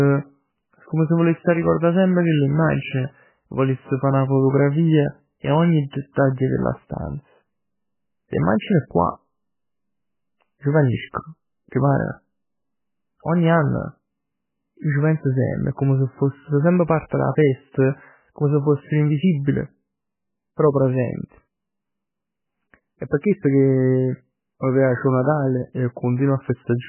come se vuless semp arricurdà chell'immagine e vuless fa 'na fotografia 'e ogni dettaglio 'e chella stanza. St'immagine qua nun svniscono. Rimaneno. Ogni ann ij c' pens semp. È come se fossero semp parte d' 'a festa. Come se fossero invisibil però presenti. È p' chest che m' piace 'o Natale e continuo a festeggià